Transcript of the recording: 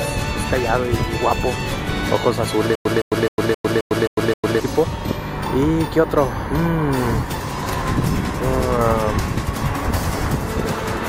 callado y guapo ojos azules, estereotipo. ¿Y qué otro? Mm. Ah.